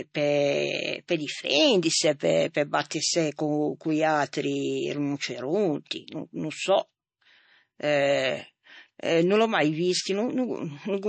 pe pe difendise e pe pe battise con co-i atri rinoceronti, no sò euh no l'ò mai visti,